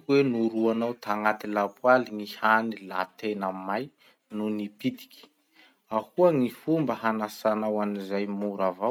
hoe noroanao tagnaty lapoaly gny hany la tena may no nipitiky. Ahoa gny fomba hanasanao anizay mora avao?